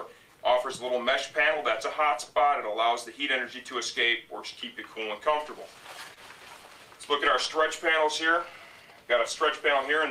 offers a little mesh panel. That's a hot spot. It allows the heat energy to escape, works to keep you cool and comfortable. Let's look at our stretch panels here. Got a stretch panel here in